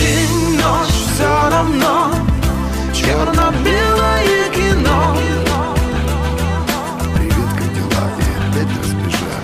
День, ночь, все равно Черно-белое кино Привет, как дела? И опять разбежались